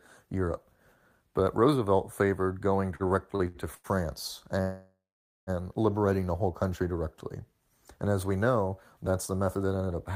Europe. But Roosevelt favored going directly to France and liberating the whole country directly. And as we know, that's the method that ended up